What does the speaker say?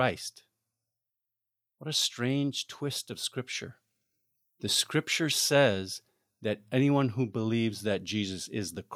Christ. What a strange twist of Scripture. The Scripture says that anyone who believes that Jesus is the